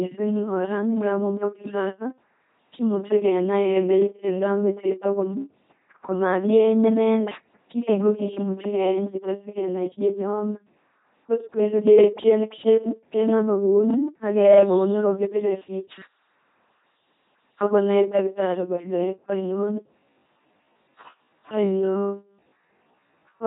missing orani ngamu ba kisasa kimuche kenai ele ele ame chito komakieny inendet. Kigeny ko kikimuchi keeny chito sigenai kiit neame. Ko siku hizi ke ken kename kouni ak keyai kounikagibire picha agonai takitari kole ainon aino